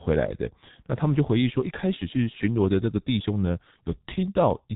回来的。那他们就回忆说，一开始是巡逻的这个弟兄呢，有听到一